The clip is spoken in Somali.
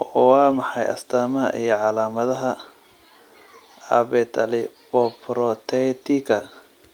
Waa maxay astamaha iyo calaamadaha Abetalipoprotetika?